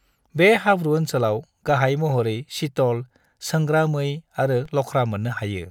बे हाब्रु ओनसोलाव गाहाय महरै चीतल, सोंग्रा मै आरो लख्रा मोन्नो हायो।